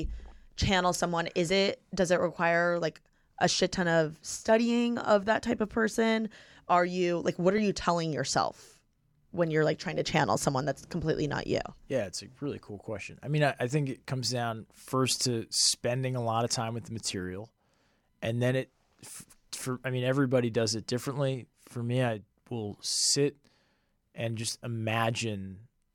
channel someone? Is it does it require like a shit ton of studying of that type of person? Are you like what are you telling yourself when you're like trying to channel someone that's completely not you? Yeah, it's a really cool question. I mean, I, I think it comes down first to spending a lot of time with the material and then it for I mean everybody does it differently. For me, I will sit and just imagine.